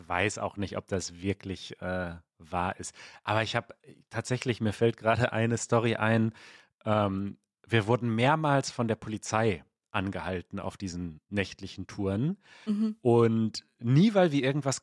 weiß auch nicht, ob das wirklich äh, wahr ist. Aber ich habe tatsächlich, mir fällt gerade eine Story ein. Ähm, wir wurden mehrmals von der Polizei angehalten auf diesen nächtlichen Touren mhm. und nie, weil wir irgendwas